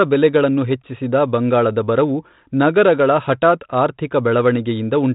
ಬೆಲೆಗಳನ್ನು ಹೆಚ್ಚಿಸಿದ ಬಂಗಾಳದ ಬರವು ನಗರಗಳ ಹಠಾತ್ತ್ ಆರ್ಥಿಕ ಬೆಳವಣಿಗೆಯಿಂದ